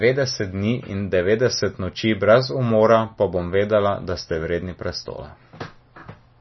devetdeset dni in devetdeset noči brez umora, pa bom vedela, da ste vredni prestola.